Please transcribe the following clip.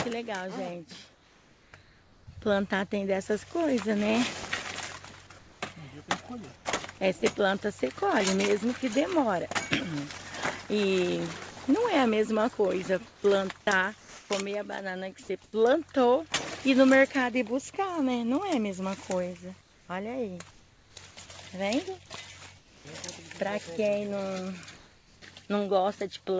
que legal, ah. gente. Plantar tem dessas coisas, né? É, você planta, você colhe, mesmo que demora. E não é a mesma coisa plantar, comer a banana que você plantou e no mercado e buscar, né? Não é a mesma coisa. Olha aí. Tá vendo? Pra quem não, não gosta de